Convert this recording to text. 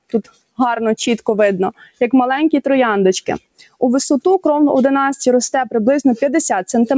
Тут гарно, чітко видно, як маленькі трояндочки. У висоту кров на 11 росте приблизно 50